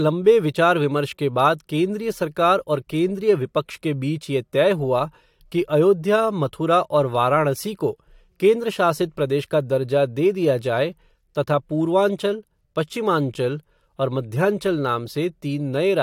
लंबे विचार विमर्श के बाद, केन्द्रीय सरकार और केन्द्रीय विपक्ष के बीच ये तय हुआ, कि अयोध्या मथुरा और वाराणसी को, केन्द्रशासित प्रदेश का दर्जा दे दिया जाये, तथा पूर्वांचल, पश्चिमांचल, और मध्यांचल नाम से, तीन नये